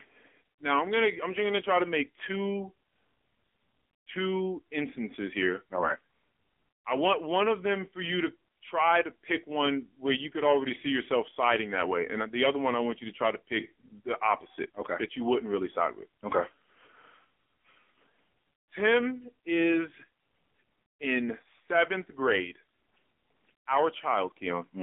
Now I'm gonna I'm just gonna try to make two two instances here. All right. I want one of them for you to try to pick one where you could already see yourself siding that way, and the other one I want you to try to pick the opposite. Okay. That you wouldn't really side with. Okay. Tim is in seventh grade. Our child, Keon.